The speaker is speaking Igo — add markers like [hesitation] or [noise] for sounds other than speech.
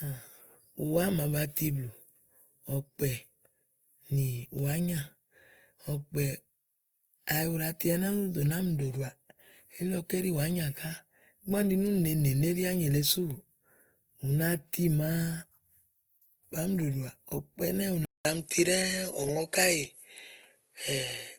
ù wá màa na tí blù ɔ̀kpɛ̀ nì wàá nyà, ɔ̀kpɛ̀ɛ̀, kayi ù ɖa ti ɛnɛ́ ónó do nàáa mì ɖòɖòàà. Elílɔké ɖí wàányà ká. ígbɔ úni ɖi ni úni nèe nènè íɖi ányi èle súù, ù na ti màa bàáá mi ɖòɖòàà. ɔ̀kpɛ̀ ɛnɛ́ɛ̀ ú nà za mi ti ɖɛ́ɛ́, ɔ̀ŋɔ káèè [hesitation]